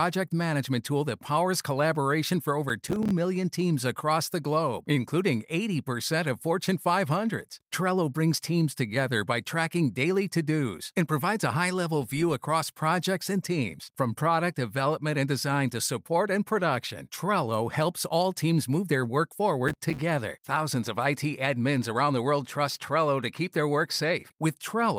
project management tool that powers collaboration for over 2 million teams across the globe, including 80% of Fortune 500s. Trello brings teams together by tracking daily to dos and provides a high level view across projects and teams. From product development and design to support and production, Trello helps all teams move their work forward together. Thousands of IT admins around the world trust Trello to keep their work safe. With Trello,